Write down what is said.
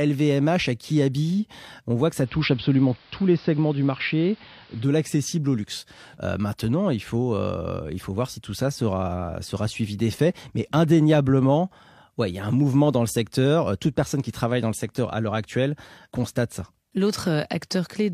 LVMH à Kiabi. On voit que ça touche absolument tous les segments du marché, de l'accessible au luxe. Euh, maintenant, il faut, il faut voir si tout ça sera, sera suivi des faits, mais indéniablement, ouais, il y a un mouvement dans le secteur. Euh, toute personne qui travaille dans le secteur à l'heure actuelle constate ça. L'autre euh, acteur clé